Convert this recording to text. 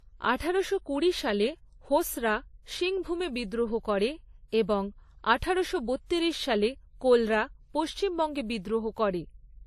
আঠারোশো কুড়ি সালে হোসরা সিংভুমে বিদ্রোহ করে, এবং আঠারোশো বত্তিরিশ সালে কোলরা পশ্চিমবঙ্গে বিদ্রোহ করে।